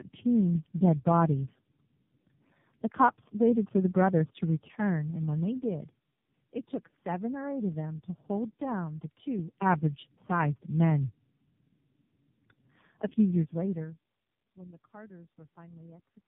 14 dead bodies. The cops waited for the brothers to return, and when they did, it took seven or eight of them to hold down the two average sized men. A few years later, when the Carters were finally